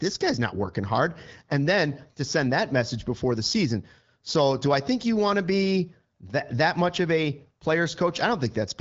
this guy's not working hard. And then to send that message before the season. So, do I think you want to be that, that much of a player's coach? I don't think that's